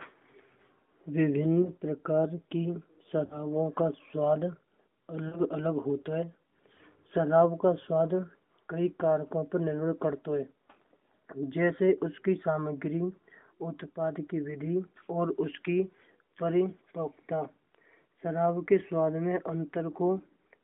विभिन्न प्रकार की शराब का स्वाद अलग-अलग होता है। शराब का स्वाद कई कारकों पर निर्भर करता है। जैसे उसकी सामग्री, उत्पाद की विधि और उसकी परिपक्वता। शराब के स्वाद में अंतर को